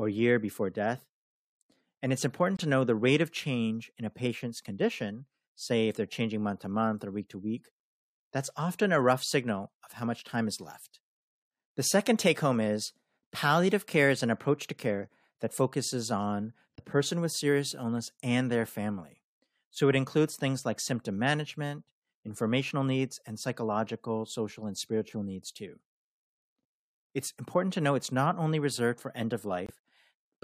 or year before death. And it's important to know the rate of change in a patient's condition, say if they're changing month to month or week to week. That's often a rough signal of how much time is left. The second take home is palliative care is an approach to care that focuses on the person with serious illness and their family. So it includes things like symptom management, informational needs, and psychological, social, and spiritual needs too. It's important to know it's not only reserved for end of life,